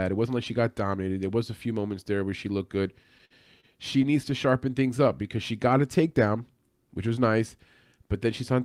It wasn't like she got dominated. There was a few moments there where she looked good. She needs to sharpen things up because she got a takedown, which was nice, but then she's on